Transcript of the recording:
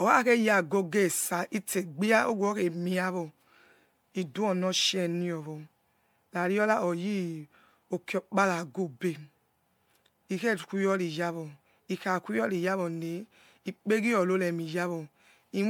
okhakheya agogo ese itse ebia owo okhemiawo idonosie norwo rari ora oyi uki okpanagi ube ikheque oriyawo okhaqueoriyawone ikpegioro remiyawo imoi